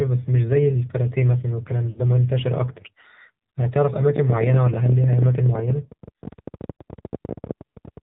عارف بس مش زي الكاراتيه مثلا والكلام ده ده منتشر أكتر هتعرف أماكن معينة ولا هل ليها أماكن معينة؟